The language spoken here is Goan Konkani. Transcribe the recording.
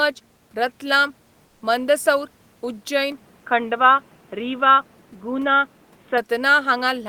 रतलाम, मंदसौर, उज्जैन, खंडवा, रीवा, गुना, सतना हांगा